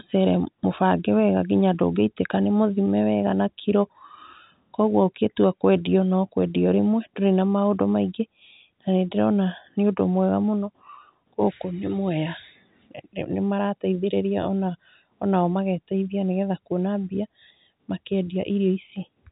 mũcere mũbange wega nginya ndũngĩitika, niĩũthime wega na kiro, kũgwo ona ũngĩtwakwendio no kwendio o rĩmwe ndũrĩ na maũndũ maingĩ , na nĩ ndĩrona nĩ ũndũ mwega mũno, gũkũ nĩ mwea , nĩ marateithĩrĩria onao mageteithia na kuona mbia makĩendia irio ici.